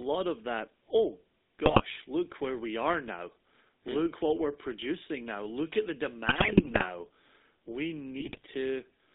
lot of that. Oh, gosh, look where we are now. Mm. Look what we're producing now. Look at the demand now. We need to